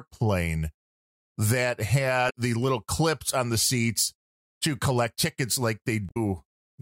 airplane that had the little clips on the seats to collect tickets like they do